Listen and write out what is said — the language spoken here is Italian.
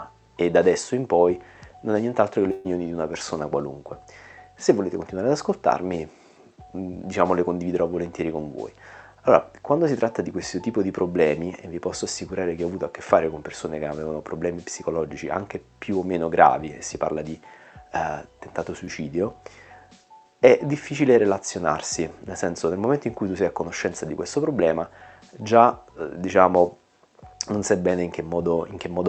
e da adesso in poi non è nient'altro che le opinioni di una persona qualunque. Se volete continuare ad ascoltarmi, mm, diciamo le condividerò volentieri con voi. Allora, quando si tratta di questo tipo di problemi, e vi posso assicurare che ho avuto a che fare con persone che avevano problemi psicologici anche più o meno gravi, e si parla di eh, tentato suicidio, è difficile relazionarsi, nel senso nel momento in cui tu sei a conoscenza di questo problema, già eh, diciamo non sai bene in che, modo, in che modo